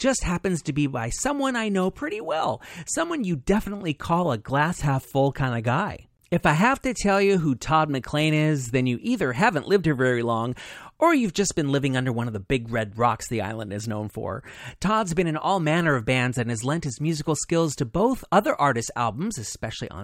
just happens to be by someone I know pretty well, someone you definitely call a glass half full kind of guy. If I have to tell you who Todd Maclean is, then you either haven't lived here very long or you've just been living under one of the big red rocks the island is known for. Todd's been in all manner of bands and has lent his musical skills to both other artists' albums, especially on